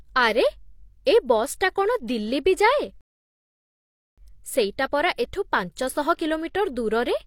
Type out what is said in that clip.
ଆରେ! ଏ ବସ୍‌ଟା କ'ଣ ଦିଲ୍ଲୀ ବି ଯାଏ? ସେଇଟା ପରା ଏଠୁ ପାଞ୍ଚଶହ କିଲୋମିଟର୍ ଦୂରରେ?